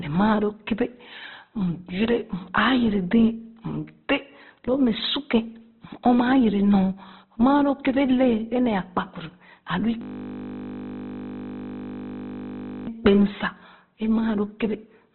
ne maa loo kɛbɛɛ m yere m āā yere dɛɛ m dee loo mɛ su kèn m ɔ maa yere nor maa loo kɛbɛɛ lɛɛ ee ne akpakpuru āa lu i kpenu sa ee maa loo kɛbɛɛ